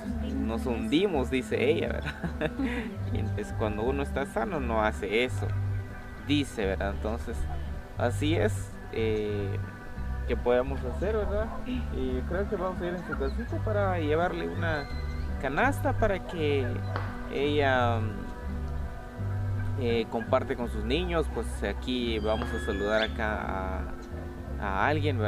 nos, hundimos, dice ella, ¿verdad? entonces cuando uno está sano no hace eso, dice, ¿verdad? Entonces, así es eh, que podemos hacer, ¿verdad? Y creo que vamos a ir en su casita para llevarle una canasta para que ella... Eh, comparte con sus niños, pues aquí vamos a saludar acá a, a alguien,